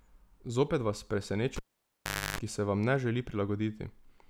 Zopet vas preseneča ki se vam ne želi prilagoditi.